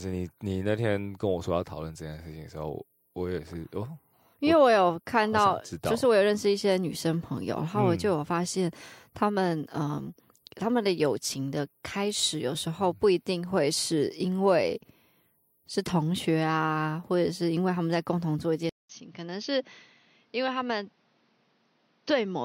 事。你你那天跟我说要讨论这件事情的时候，我也是哦，因为我有看到，就是我有认识一些女生朋友，然后我就有发现，他们嗯，他们的友情的开始有时候不一定会是因为是同学啊，或者是因为他们在共同做一件事情，可能是因为他们对某